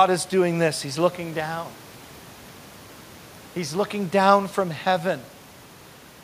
is doing this, He's looking down. He's looking down from heaven.